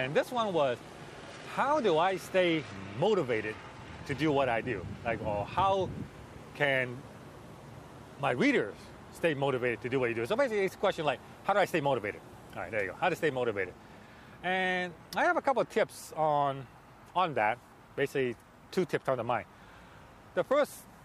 this one was how do I stay motivated to do what I do? Like or how can my readers stay motivated to do what you do? So basically it's a question like how do I stay motivated? All right, there you go. How to stay motivated. And I have a couple of tips on on that. Basically two tips on the mind the first